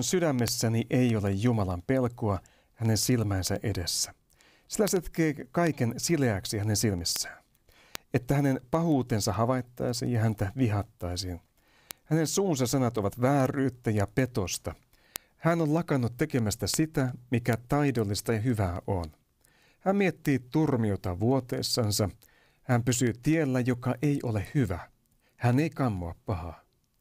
sydämessäni ei ole Jumalan pelkoa hänen silmänsä edessä. Sillä se tekee kaiken sileäksi hänen silmissään. Että hänen pahuutensa havaittaisiin ja häntä vihattaisiin. Hänen suunsa sanat ovat vääryyttä ja petosta. Hän on lakannut tekemästä sitä, mikä taidollista ja hyvää on. Hän miettii turmiota vuoteessansa. Hän pysyy tiellä, joka ei ole hyvä. Hän ei kammoa pahaa.